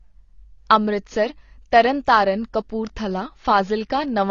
ਅੰਮ੍ਰਿਤਸਰ ਤਰਨਤਾਰਨ ਕਪੂਰਥਲਾ ਫਾਜ਼ਿਲਕਾ ਨਵਾਂ